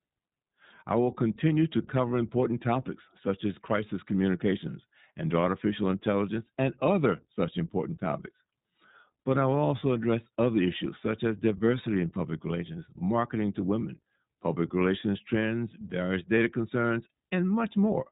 I will continue to cover important topics such as crisis communications and artificial intelligence and other such important topics. But I will also address other issues such as diversity in public relations, marketing to women, public relations trends, various data concerns, and much more.